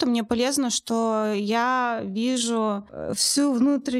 мне полезно, что я вижу э, всю внутреннюю